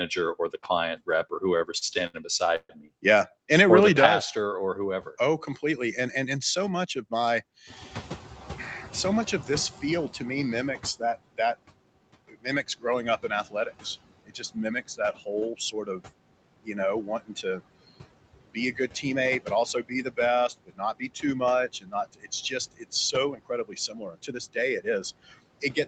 manager or the client rep or whoever's standing beside me. Yeah. And it really does. Pastor or whoever. Oh, completely. And and and so much of my so much of this field to me mimics that that it mimics growing up in athletics. It just mimics that whole sort of, you know, wanting to be a good teammate, but also be the best, but not be too much and not. It's just it's so incredibly similar, and to this day it is. It gets as you